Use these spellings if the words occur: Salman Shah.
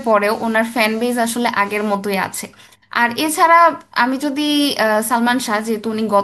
পরেও ওনার fan base আসলে আগের মতোই আছে আর এছাড়া আমি যদি আহ, সালমান শাহ যেহেতু উনি গত